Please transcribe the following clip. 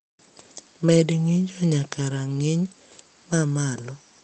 med ng'injo nyaka rang'iny mamalo